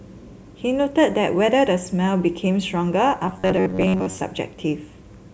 he noted that whether the smell became stronger after the rain was subjective